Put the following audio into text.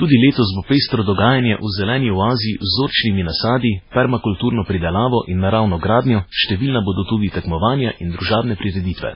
Tudi letos bo pestro dogajanje v zeleni oazi z vzorčnimi nasadi, permakulturno pridelavo in naravno gradnjo, številna bodo tudi tekmovanja in družabne prireditve.